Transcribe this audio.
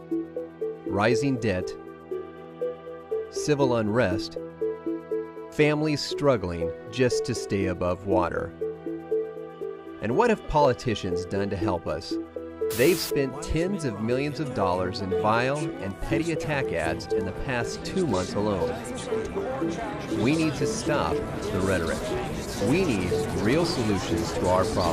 rising debt, civil unrest, families struggling just to stay above water. And what have politicians done to help us? They've spent tens of millions of dollars in vile and petty attack ads in the past two months alone. We need to stop the rhetoric. We need real solutions to our problems.